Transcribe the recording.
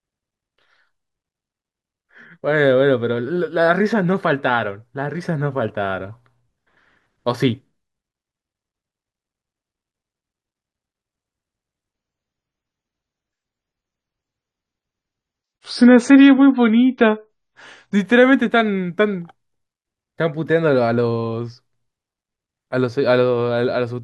Bueno, bueno, pero l- las risas no faltaron. Las risas no faltaron. O sí. Es una serie muy bonita. Literalmente están, están, están puteando a los, a los, a los, a los, a los